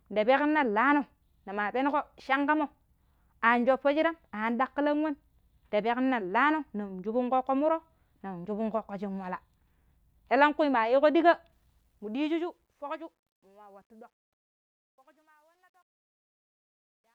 nda peƙna laano nima penuƙo shanƙamo a shopo shiram an ɗaƙƙila̱n wem nda peƙna laano nin shubun ƙoƙƙo muro̱ nin shupun ƙoƙƙo shin wala, elengƙui mayiƙo ɗuuja̱ foƙju munwa wattu ɗoƙ, foƙju ma wanna ɗoƙ